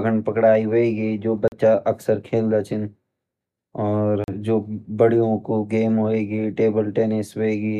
पकड़न पकड़ाई हुएगी जो बचा अक्सर खेलदा छीन और जू बड़ा बचा खेलदा टेबल टेनीज़